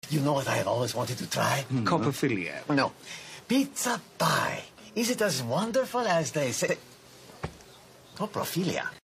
You know what I have always wanted to try? Mm. Coprophilia. No. Pizza pie. Is it as wonderful as they say? Coprophilia.